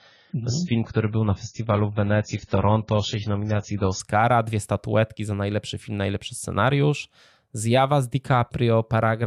Mhm. To jest mhm. film, który był na festiwalu w Wenecji, w Toronto, sześć nominacji do Oscara, dwie statuetki za najlepszy film, najlepszy scenariusz. Zjawa z DiCaprio, paragraf